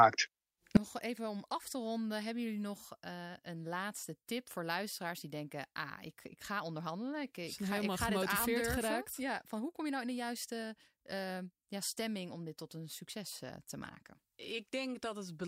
maakt. Nog even om af te ronden, hebben jullie nog eh, een laatste tip voor luisteraars die denken: ah, ik, ik ga onderhandelen. Ik, ik ga, ik ga dit Geraakt. Ja, van hoe kom je nou in de juiste eh, ja, stemming om dit tot een succes eh, te maken? Ik denk dat het